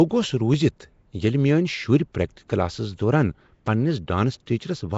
گوس روزتھ ییٚلہ میٲنۍ شُرۍ پرٛکٹس کلاسس دوران پننس ڈانس ٹیچرس